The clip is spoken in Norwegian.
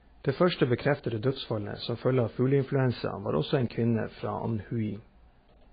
Det første bekreftede dødsfallet som følge av fugleinfluensa var også en kvinne fra Anhui.